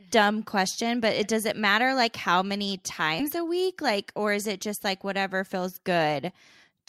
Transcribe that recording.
dumb question, but it does it matter like how many times a week like or is it just like whatever feels good